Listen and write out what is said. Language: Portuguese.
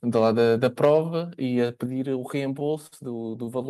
da, lá da, da prova e a pedir o reembolso do, do valor